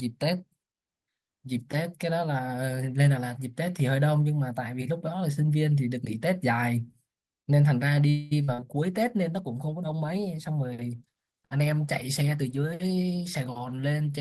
dịp Tết dịp Tết cái đó là lên Đà Lạt dịp Tết thì hơi đông nhưng mà tại vì lúc đó là sinh viên thì được nghỉ Tết dài nên thành ra đi vào cuối Tết nên nó cũng không có đông mấy xong rồi anh em chạy xe từ dưới Sài Gòn lên